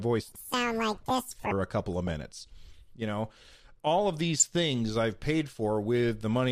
voice sound like this for a couple of minutes. You know, all of these things I've paid for with the money